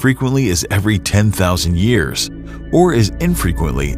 frequently as every 10,000 years, or as infrequently